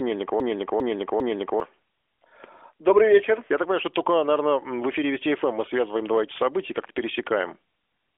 Добрый вечер. Я так понимаю, что только, наверное, в эфире Вести ФМ эм мы связываем два эти события, как-то пересекаем.